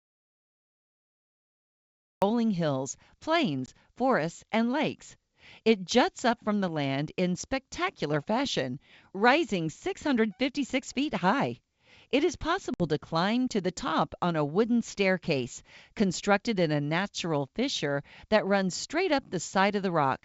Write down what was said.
rolling hills, plains, forests, and lakes. It juts up from the land in spectacular fashion, rising 656 feet high. It is possible to climb to the top on a wooden staircase constructed in a natural fissure that runs straight up the side of the rock.